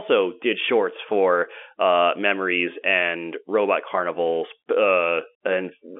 also did shorts for uh, Memories and Robot Carnivals. Uh, and